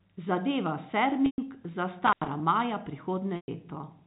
Zadeva Serming zastara maja prihodnje leto.